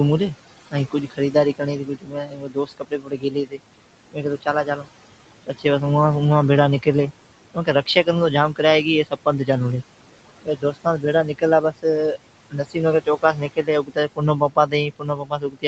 لی خریداری ڈجی کرون لی۔ اوین کیلی رکشی کرلی تو جھام کرایا گئی ایسون آپون پند چالون لی۔ دوستان بھڑی نکرلی نسیم نگراس اگتی پونم پمپا تائین اوسو اگتی